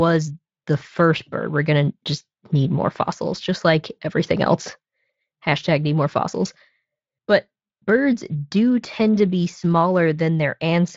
was the first bird. We're going to just need more fossils, just like everything else. Hashtag need more fossils. But birds do tend to be smaller than their